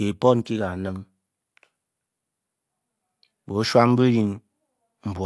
kiipot bo shwam byiring nbwo